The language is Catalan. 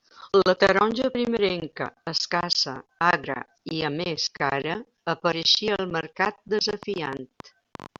La taronja primerenca, escassa, agra, i a més cara, apareixia al mercat desafiant.